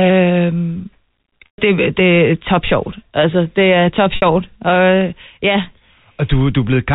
Ja. Øhm, og det, det er top sjovt. Altså, det er top sjovt. Og, øh, ja. og du, du er blevet